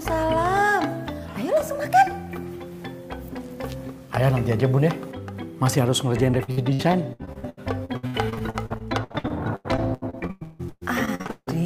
Waalaikumsalam. Ayo langsung makan. Ayah nanti aja bun ya. Masih harus ngerjain revisi desain.